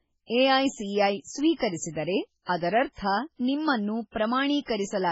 AICI ಸ್ವೀಕರಿಸಿದರೆ, ಅದರರ್ಥ ನಿಮ್ಮನ್ನು ಪ್ರಮಾಣೀಕರಿಸಲಾಗಿದೆ!